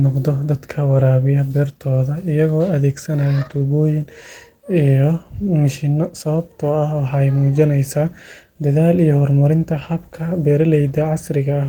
noqdo dadka waraabiya beertooda iyagoo adeegsanaya tuubooyin iyo mishiinno sababtoo ah waxay muujinaysaa dadaal iyo horumarinta habka beeraleyda casriga ah